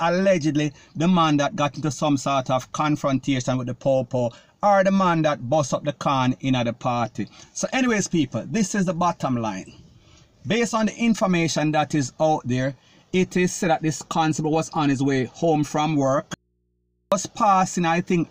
allegedly the man that got into some sort of confrontation with the Popo or the man that bust up the con in at the party. So, anyways, people, this is the bottom line. Based on the information that is out there, it is said that this constable was on his way home from work. was passing, I think,